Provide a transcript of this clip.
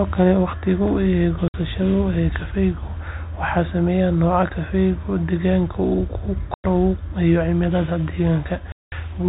kale, waqtiga goosashada kafeeha waxaa saameeya nooca kafeeha, deegaanka uu ku koray iyo cimilada deegaanka.